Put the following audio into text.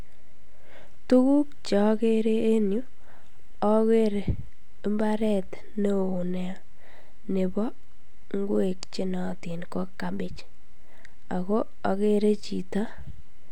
Tuguk cheakere en yu akere mbaret neo nebo ngwek chenootin ko cabbage ako akere chito